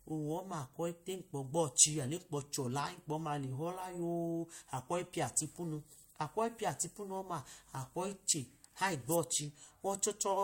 owọ ọma akwọyi temkpọ gbọchi, alekpọ chọla emkpọ le họla yoo, akwọyi piya tipunu, akwọyi piyatipunu ọma akwoyi che hayi gbọchi, ọchechọche